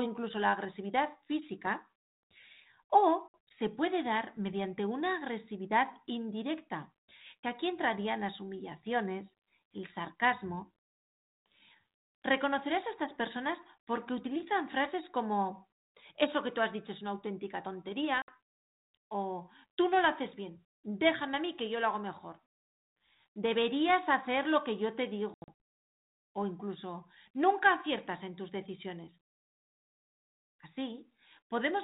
incluso la agresividad física, o se puede dar mediante una agresividad indirecta, que aquí entrarían las humillaciones, el sarcasmo. Reconocerás a estas personas porque utilizan frases como eso que tú has dicho es una auténtica tontería. O tú no lo haces bien. Déjame a mí que yo lo hago mejor. Deberías hacer lo que yo te digo. O incluso, nunca aciertas en tus decisiones. Así, podemos